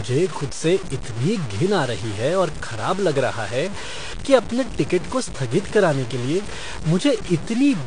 मुझे खुद से इतनी घिन आ रही है और खराब लगा रहा है कि अपने टिकट को स्थगित कराने के लिए, मुझे इतनी